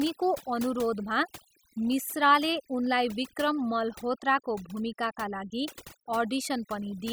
अनुरोधमा, मिश्राले उनलाई विक्रम मल्होत्राको भूमिकाका लागि अडिसन पनि दिए।